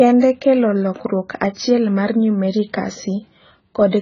kende kelo lokruok achiel mar numeracy: kod